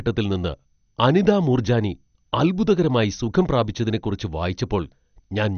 ഘട്ടത്തിൽ നിന്ന് അനിത മൂർജാനി അത്ഭുതകരമായി സുഖം പ്രാപിച്ചതിനെക്കുറിച്ച് വായിച്ചപ്പോൾ ഞാൻ